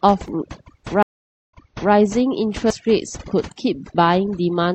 of rising interest rates could keep buying demand